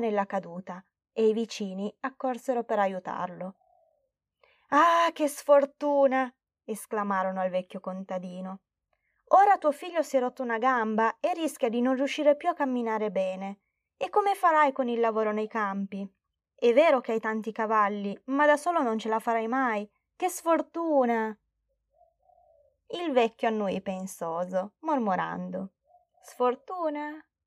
nella caduta e i vicini accorsero per aiutarlo. Ah, che sfortuna! esclamarono al vecchio contadino. Ora tuo figlio si è rotto una gamba e rischia di non riuscire più a camminare bene. E come farai con il lavoro nei campi? È vero che hai tanti cavalli, ma da solo non ce la farai mai. Che sfortuna! Il vecchio annuì pensoso, mormorando. Sfortuna?